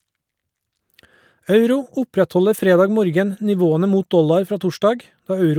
Euro opprettholder fredag morgen nivåene mot dollar fra torsdag, da